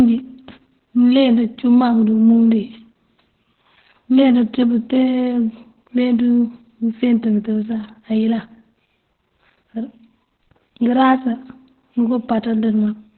injí, mёleenţ acύm mak dí umύndu wí mёleenţ aká tee kёleenţ ngёsent ngёtёb sá, ayёlan n- ngёraasá ngёko páţandёr mak.